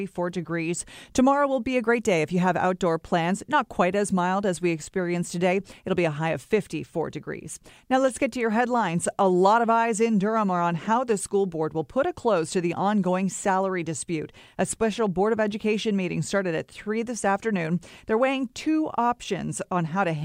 34 degrees. Tomorrow will be a great day if you have outdoor plans. Not quite as mild as we experienced today. It'll be a high of 54 degrees. Now let's get to your headlines. A lot of eyes in Durham are on how the school board will put a close to the ongoing salary dispute. A special Board of Education meeting started at 3 this afternoon. They're weighing two options on how to